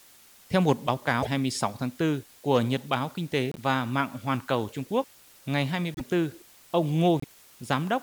Theo một báo cáo 26 tháng 4 của Nhật báo Kinh tế và mạng Hoàn cầu Trung Quốc, ngày 27 4, ông Ngô Giám đốc